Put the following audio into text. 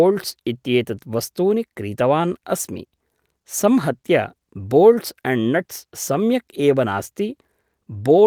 bolts इत्येतत् वस्तूनि क्रीतवान् अस्मि संहत्य बोल्ट्स् अण्ड् नट्स् सम्यक् एव नास्ति